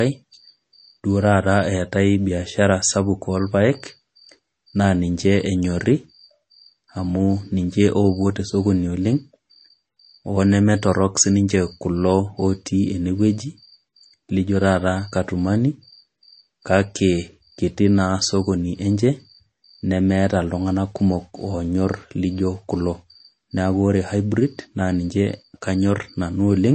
duo taata eatai biashara sapuk oolpaek, naa ninche enyori, amu ninche oopuote sokoni oleng', oo nemeetorok siininche kulo lotiiene wueji, naijo taata katumani, kake kiti naa sokoni enye nemeata iltung'ana kumok oonyor ilpaek oijo kulo. Neaku ore Hybrid naa ninche kanyor nanu oleng'